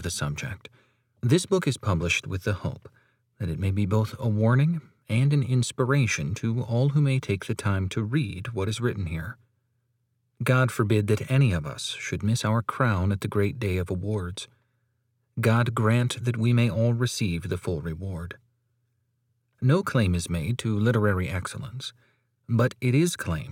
the subject, this book is published with the hope that it may be both a warning and an inspiration to all who may take the time to read what is written here. God forbid that any of us should miss our crown at the great day of awards. God grant that we may all receive the full reward. No claim is made to literary excellence, but it is claimed,